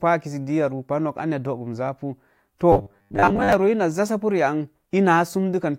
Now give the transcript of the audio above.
ruupa nok anya, dogum japu. To damuwai roo ina zassapu riian, ina sundukan